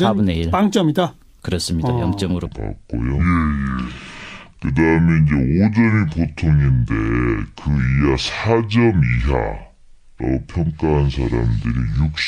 4분의 1. 빵점이다. 그렇습니다. 어. 0점으로 봤고요. 예, 예. 그다음에 이제 5점이 보통인데 그 이하 4점 이하 라고 평가한 사람들이